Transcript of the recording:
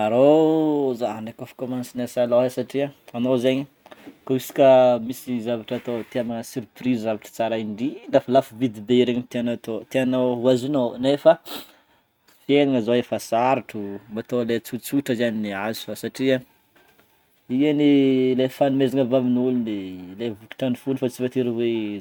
Arô zah ndreky efa commence niasa lôha satria anao zegny kô izy ka misy zavatra atao tia hanao surprise zavatra tsara indrindra fa lafo vidy be regny tianao atao tianao ho azonao nefa fiaignana zao efa sarotro mbô atao le tsotsotra zegny le azo satria igny anie le fanomezana avy amin'ôlo le le vokatran'ny fony fa tsy voatery hoe